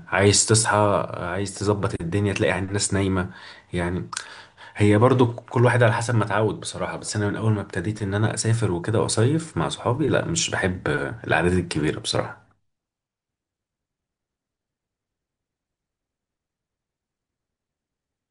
عايز تصحى آه، عايز تظبط الدنيا تلاقي الناس نايمه يعني هي برضو كل واحد على حسب ما اتعود بصراحة بس أنا من أول ما ابتديت إن أنا أسافر وكده وأصيف مع صحابي لا مش بحب الأعداد الكبيرة بصراحة